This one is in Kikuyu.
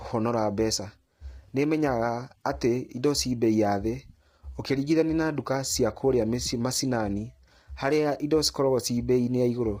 kũhonora mbeca, nĩmenyaga atĩ indo ci bei ya thĩ, ũkĩringithania na duka cia kũrĩa mĩ macinani, harĩa indo cikoragwo ci bei-inĩ ya igũrũ.